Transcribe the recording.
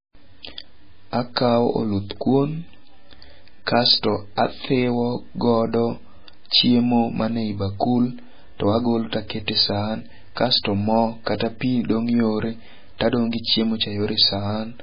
Akaw oluth kuon kasto athiwo godo chiemo ma ni eyi bakul to agolo to aketo e sahan. Kasto mo kata pi dong' yore to adong' gi chiemo cha yore e sahan.